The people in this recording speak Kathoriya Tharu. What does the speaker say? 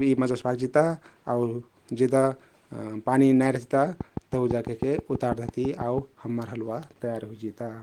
यी मजस पाकजिता आउ जेदा पानी नाई रैहजिता तउ जा के यहके उतार देहती आउ हम्मर हलुवा तयार हुइजिता